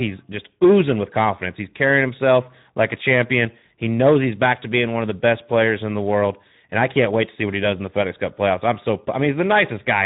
he's just oozing with confidence. He's carrying himself like a champion. He knows he's back to being one of the best players in the world, and I can't wait to see what he does in the FedEx Cup playoffs. I'm so I mean, he's the nicest guy